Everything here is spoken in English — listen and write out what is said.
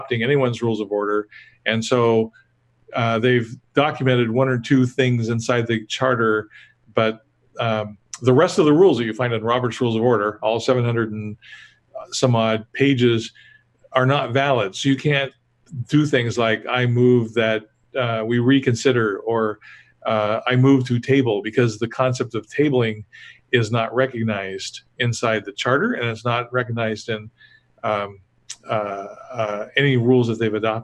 anyone's rules of order, and so uh, they've documented one or two things inside the charter, but um, the rest of the rules that you find in Robert's Rules of Order, all 700 and uh, some odd pages, are not valid. So you can't do things like I move that uh, we reconsider or uh, I move to table because the concept of tabling is not recognized inside the charter and it's not recognized in um, uh, uh any rules that they've adopted.